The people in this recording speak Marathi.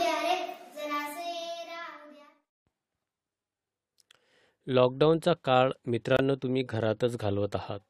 लॉकडाऊनचा काळ मित्रांनो तुम्ही घरातच घालवत आहात